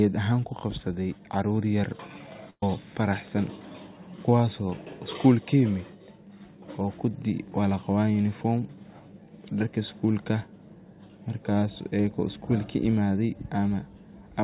niyad ahan kuqabsade carur yar oo faraxsan kuwas oo school kayimid oo kudi walaqaban uniform darka skulka markas ayago school kayimade